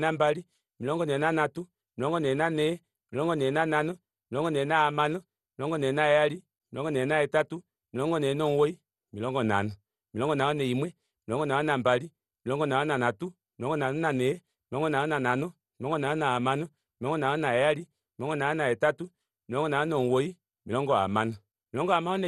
nambali omilongo nhee nanhatu omilongo nhee nanhee omilongo nhee nanhano omilongo nhee nahamano omilongo nhee heyali omilongo nhee hetatu omilongo nhee nomugoyi omilongo nhano omilongo nhano naimwe omilongo nhano mbali omilongo nhano nanhatu omilongo nhano nanhee omilongo nhano nanhano omilongo nhano nahamano omilongo nhano naheyali omilongo nhano nahetatu omilongo nhano nomugoyi omilongo hamano omilongo hamano omilongo hamano